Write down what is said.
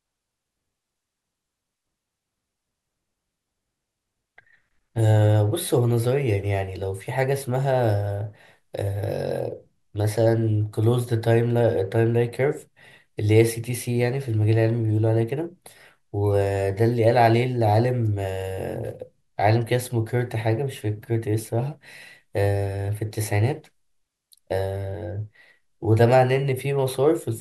أه بص هو نظريا يعني لو في حاجة اسمها أه مثلا closed time timeline curve اللي هي سي تي سي يعني في المجال العلمي بيقولوا عليها كده وده اللي قال عليه العالم أه عالم كده اسمه كيرت حاجة مش فاكر كيرت ايه الصراحة أه في التسعينات أه وده معناه إن في مسار في